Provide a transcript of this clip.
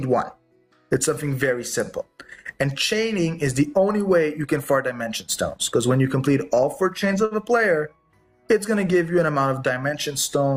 one. It's something very simple. And chaining is the only way you can far dimension stones, because when you complete all four chains of a player, it's going to give you an amount of dimension stone.